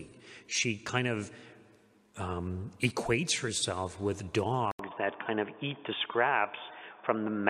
She kind of um, equates herself with dogs that kind of eat the scraps from the